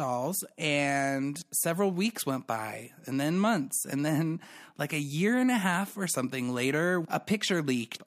dolls, and several weeks went by, and then months, and then like a year and a half or something later, a picture leaked